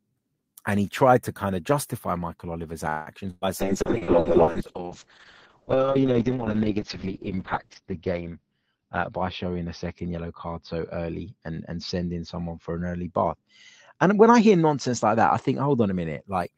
and he tried to kind of justify Michael Oliver's actions by saying something along the lines of, well, you know, he didn't want to negatively impact the game uh, by showing a second yellow card so early and and sending someone for an early bath. And when I hear nonsense like that, I think, hold on a minute, like